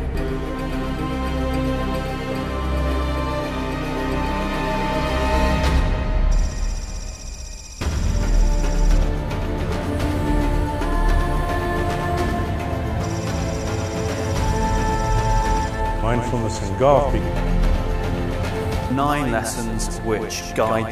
mindfulness in golf nine lessons which guide